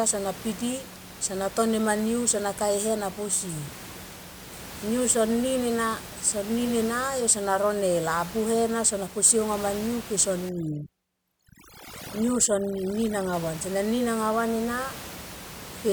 na pidi sona to nema niu sona ka e he na pose. Niu son nin era yo sona ro labuhe na sona posie anunga ma niu pe soni, niu son nin anga van, nin anga van ena